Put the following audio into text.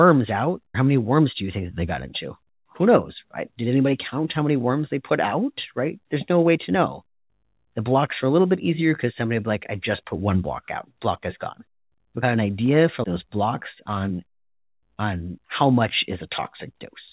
worms out, how many worms do you think that they got into? Who knows, right? Did anybody count how many worms they put out, right? There's no way to know. The blocks are a little bit easier because somebody would be like, I just put one block out. Block is gone. We've an idea for those blocks on on how much is a toxic dose.